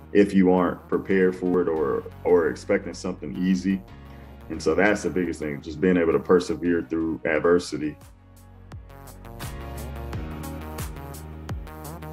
if you aren't prepared for it or or expecting something easy. And so that's the biggest thing, just being able to persevere through adversity